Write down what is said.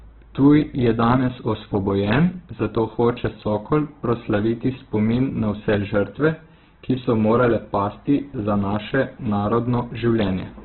Ptuj je danes osvobojen, zato hoče Sokol proslaviti spomin na vse žrtve, ki so morale pasti za naše narodno življenje!